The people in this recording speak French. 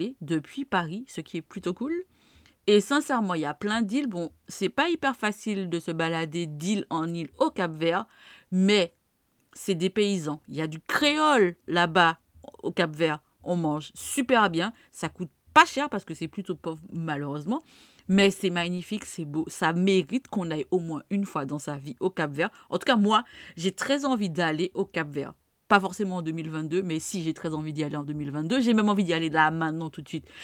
aller depuis Paris, ce qui est plutôt cool. Et sincèrement, il y a plein d'îles. Bon, c'est pas hyper facile de se balader d'île en île au Cap-Vert, mais c'est des paysans. Il y a du créole là-bas au Cap-Vert. On mange super bien. Ça coûte pas cher parce que c'est plutôt pauvre malheureusement, mais c'est magnifique, c'est beau, ça mérite qu'on aille au moins une fois dans sa vie au Cap-Vert. En tout cas, moi, j'ai très envie d'aller au Cap-Vert pas forcément en 2022, mais si j'ai très envie d'y aller en 2022, j'ai même envie d'y aller là maintenant tout de suite.